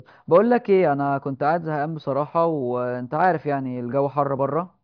بقول لك ايه انا كنت قاعد زهقان بصراحه وانت عارف يعني الجو حر بره